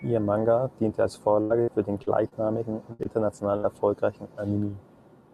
Ihr Manga diente als Vorlage für den gleichnamigen und international erfolgreichen Anime.